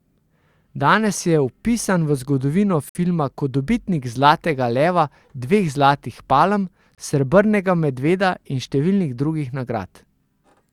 Danes je vpisan v zgodovino filma kot dobitnik zlatega leva, dveh zlatih palm, srebrnega medveda in številnih drugih nagrad.